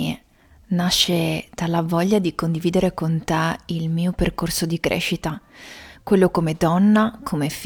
nasce dalla voglia di condividere con te il mio percorso di crescita, quello come donna, come